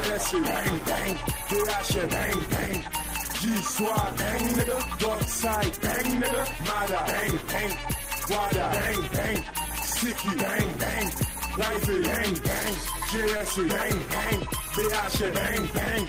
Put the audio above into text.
Yeah, c'est bang bang. Yeah, bang bang. G swag, bang nigga, Dog side, bang nigga, Mada, bang, bang, Wada, bang, bang, Siiky, bang, bang, Life is bang, bang, JS, bang, bang, BH, bang, bang,